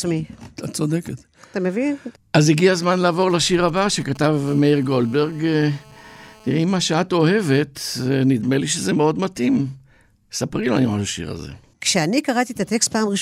לעצמי? את צודקת. אתה מבין? אז הגיע הזמן לעבור לשיר הבא שכתב מאיר גולדברג. אה, תראי מה שאת אוהבת, אה, נדמה לי שזה מאוד מתאים. ספרי לנו על השיר הזה. כשאני קראתי את הטקסט פעם